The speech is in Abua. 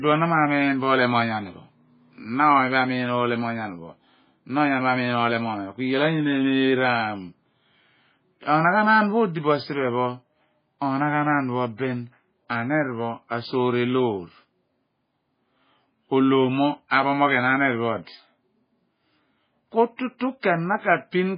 iduon na ma miin olem onyani pho na oony pho amiin olem onyani pho na onyani amiin olem oony pho ku iyai pho anyina emeraan. Onaghanam mo odi bo sien pho onaghanam mo bin ahnir pho asoore loor ku ohlom mo apomoghian anir pho odi ku tuth ken na ka pin